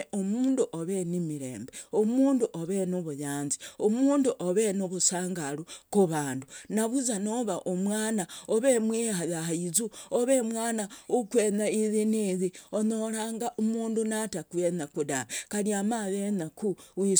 umndu ove nimirembe, umndu ove nuvuyanzi, umndu ove nuvusangaru kuvandu navuza nuva umwana ove mwihayahaizu ove umwana iyi niyi, onyoranga umundu natakwenyaku daave